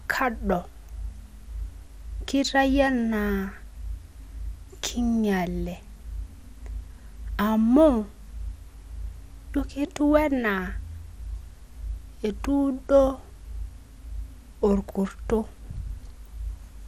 olfakado. kitayu ena king'iale, amu ketiu anaa ketuudo orkurto.